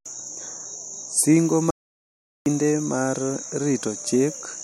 Singo Masinde mar rito Chik Maduong' kendo tiyo ne bero mar